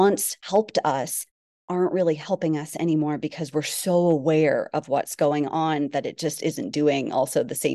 once helped us aren't really helping us anymore because we're so aware of what's going on that it just isn't doing also the same